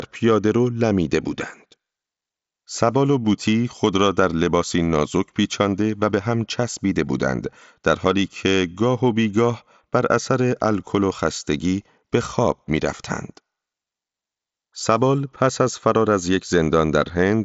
پیاده رو لمیده بودند. سبال و بوتی خود را در لباسی نازک پیچانده و به هم چسبیده بودند در حالی که گاه و بیگاه بر اثر الکل و خستگی به خواب می رفتند. سبال پس از فرار از یک زندان در هند